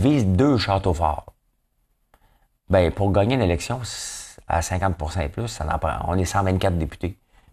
vise deux châteaux forts. Bien, pour gagner une élection à 50 et plus, ça on est 124 députés.